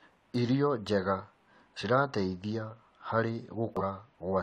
Irio njega cirateithia harĩ gũkũra gwa